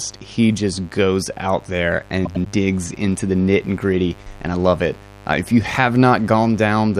he just goes out there and digs into the nit and gritty, and I love it. Uh, if you have not gone down the